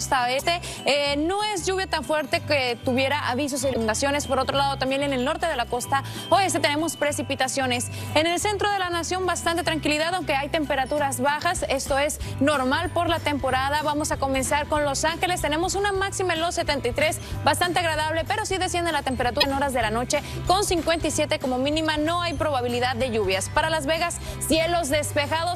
costa este. no es lluvia tan fuerte que tuviera avisos y inundaciones. Por otro lado, también en el norte de la costa oeste tenemos precipitaciones. En el centro de la nación bastante tranquilidad, aunque hay temperaturas bajas. Esto es normal por la temporada. Vamos a comenzar con Los Ángeles. Tenemos una máxima en los 73, bastante agradable, pero sí desciende la temperatura en horas de la noche con 57 como mínima. No hay probabilidad de lluvias. Para Las Vegas, cielos despejados.